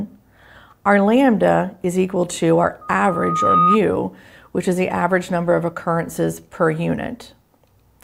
our lambda is equal to our average or mu, which is the average number of occurrences per unit.